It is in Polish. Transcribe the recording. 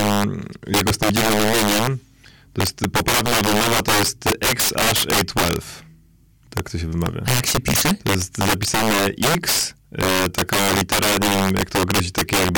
jego z tym dziwnym imieniem, to jest poprawna wymowa, to jest X-Ash-A12. Tak to się wymawia. A jak się pisze? To jest zapisane X, e, taka litera, nie wiem jak to określić, takie jakby